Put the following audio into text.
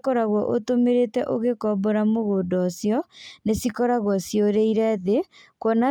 ũkoragwo ũtũmĩrĩte ũgĩkombora mũgũnda ũcio nĩ cikoragwo cĩ ũrĩire thĩ kũona